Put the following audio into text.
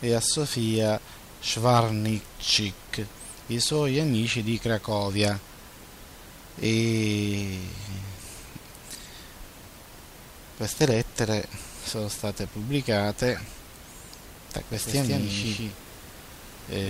e a Sofia Schwarnicik, i suoi amici di Cracovia. E queste lettere sono state pubblicate da questi amici